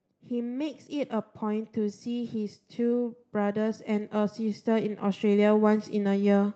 he makes it a point to see his two brothers and a sister in Australia once in a year